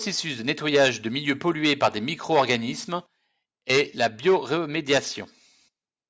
processus de nettoyage de milieux pollués par des micro-organismes est la bioremédiation.